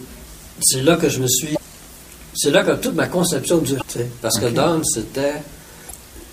c'est là que je me suis. C'est là que toute ma conception du parce que dans c'était.